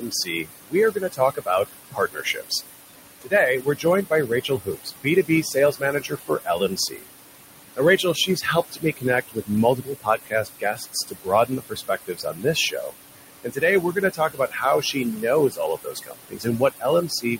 LMC, we are going to talk about partnerships. Today, we're joined by Rachel Hoops, B2B Sales Manager for LMC. Now, Rachel, she's helped me connect with multiple podcast guests to broaden the perspectives on this show. And today, we're going to talk about how she knows all of those companies and what LMC brings